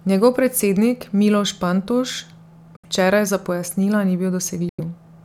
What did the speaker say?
Njegov predsednik Miloš Pantoš včeraj za pojasnila ni bil dosegljiv.